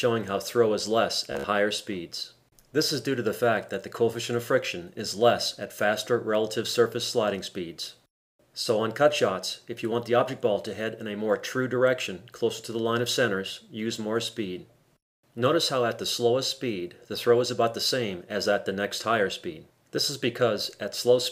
showing how throw is less at higher speeds. This is due to the fact that the coefficient of friction is less at faster relative surface sliding speeds. So on cut shots, if you want the object ball to head in a more true direction, closer to the line of centers, use more speed. Notice how at the slowest speed, the throw is about the same as at the next higher speed. This is because at slow